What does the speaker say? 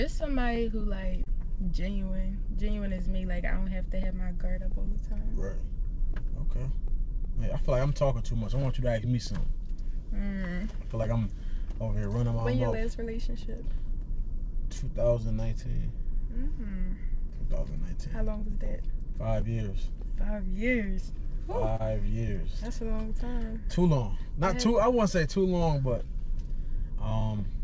just somebody who like genuine. Genuine is me. Like I don't have to have my guard up all the time. Right. Okay. Man, I feel like I'm talking too much. I want you to ask me something. Mm. I feel like I'm over here running my When your last relationship? 2019. Mm-hmm. 2019. How long was that? Five years. Five years. Woo. Five years. That's a long time. Too long. Not too. I won't say too long, but um,